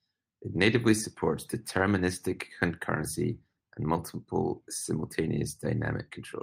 It natively supports deterministic concurrency and multiple, simultaneous, dynamic control